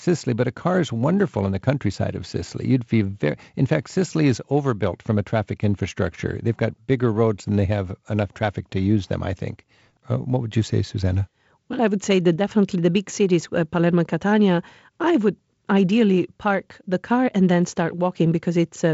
Sicily, but a car is wonderful in the countryside of Sicily. You'd be very, in fact, Sicily is overbuilt from a traffic infrastructure. They've got bigger roads than they have enough traffic to use them, I think. Uh, what would you say, Susanna? Well, I would say that definitely the big cities, uh, Palermo, Catania, I would ideally park the car and then start walking because it's uh,